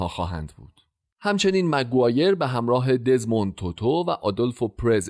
خواهند بود. همچنین مگوایر به همراه دزموند توتو و آدولفو پرز